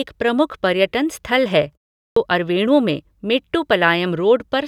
एक प्रमुख पर्यटन स्थल है, अरवेणु में मेट्टुपलायम रोड पर